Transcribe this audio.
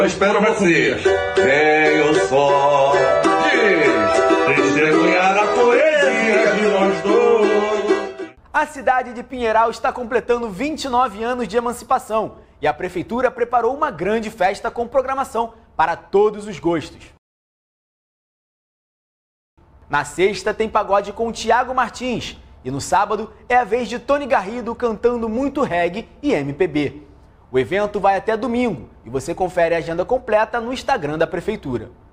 Só espero vocês. Venho só. A cidade de Pinheiral está completando 29 anos de emancipação e a prefeitura preparou uma grande festa com programação para todos os gostos. Na sexta tem pagode com Tiago Martins e no sábado é a vez de Tony Garrido cantando muito reggae e MPB. O evento vai até domingo e você confere a agenda completa no Instagram da prefeitura.